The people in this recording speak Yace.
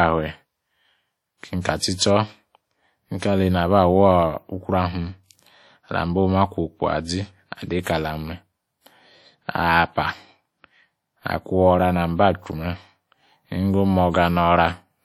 inkahtsitsor inkah naba wokrou ahim alimaba kwo kpo azi adekalame. Apah, akun orah na maba ajumeh, iwmgo moga norah